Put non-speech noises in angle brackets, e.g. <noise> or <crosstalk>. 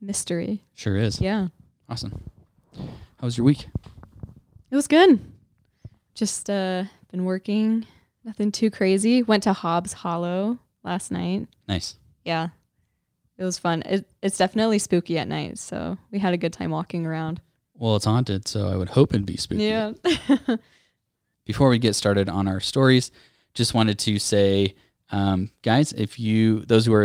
mystery. Sure is. Yeah. Awesome. How was your week? It was good. Just uh, been working. Nothing too crazy. Went to Hobbs Hollow last night. Nice. Yeah. It was fun. It, it's definitely spooky at night, so we had a good time walking around. Well, it's haunted, so I would hope it'd be spooky. Yeah. <laughs> Before we get started on our stories, just wanted to say, um, guys, if you, those who are